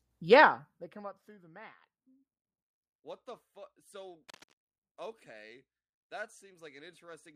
Yeah, they come up through the mat. What the fuck? So, okay, that seems like an interesting